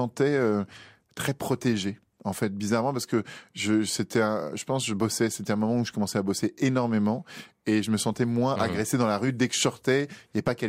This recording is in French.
sentais euh, très protégé. En fait, bizarrement, parce que je, c'était, je pense, je bossais, c'était un moment où je commençais à bosser énormément et je me sentais moins ah agressé dans la rue dès que je sortais et pas